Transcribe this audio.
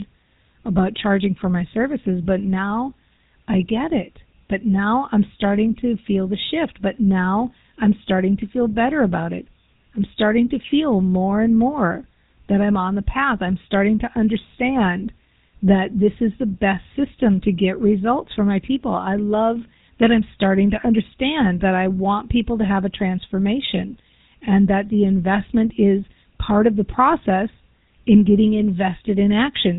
about charging for my services, but now I get it. But now I'm starting to feel the shift. But now I'm starting to feel better about it. I'm starting to feel more and more that I'm on the path. I'm starting to understand that this is the best system to get results for my people. I love that I'm starting to understand that I want people to have a transformation and that the investment is part of the process in getting invested in action